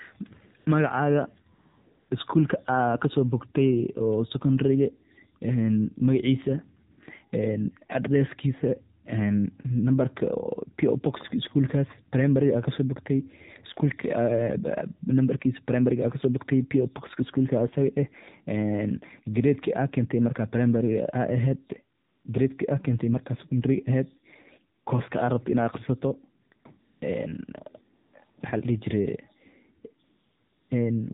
Magacada iskulka aad kaso bogte oo Secondary magaciisa een Adrees kiisa een lamberka oo P.o box kaa iskulkaas Primary aad kas so bogtey iskulakii aad lamberkiisa ka Primary aad ka so bogtey P.o box kaas asigaa eeh Grade aad keente maarka Primary eehed Grade aa keente marka Secondary eehed course kaa rabto inaad aqriisato waaxa la diixi jiire